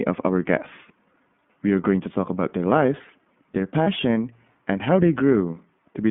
of our guests. We are going to talk about their lives, their passion, and how they grew to be